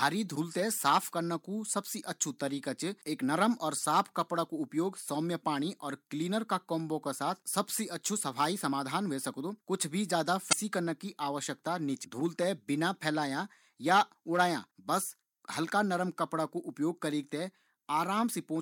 भारी धूल थें साफ करना कू सबसे अच्छू तरीका च एक नर्म कपड़ा कू उपयोग, सौम्य पाणी और क्लीनर का कॉम्बो का साथ सबसे अच्छू सफाई अभियान करै जौ । कुछ भी ज्यादा फैंसी करना की आवश्यकता नी च। धूल थें बिना फैलायां या उड़ायां हल्का नर्म कपड़ा से आराम से